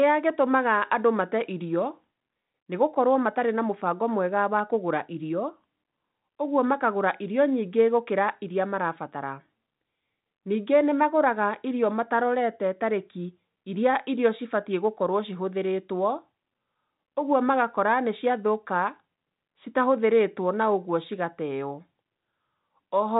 gĩtũmaga andũ mate irio nĩ gũkorwo matarĩ na mũbango mwega wa kũgũra irio, koguo makagũra irio nyĩngĩ gũkĩra iria marabatara. Ningĩ nĩmagũraga irio matarorete tariki iria irio cibatiĩ gũkorwo cihũthĩrĩtwo, oguo magakora nĩciathũka citahũthĩrĩtwo na ũguo cigateo. O ho